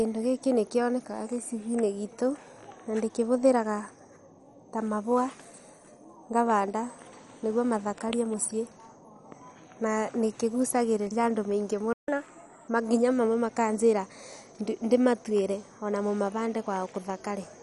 kĩndũ gĩkĩ nĩkĩonekaga gĩcigo-inĩ gitũ na ndĩkĩhũthĩraga ta mabũa ngabanda nĩguo mathakarie mũciĩ. Na nĩkĩgucagĩrĩria andũ maingĩ mũno nginya mamwe makanjĩra ndĩmatuĩre onamo mabande kwao kũthakare.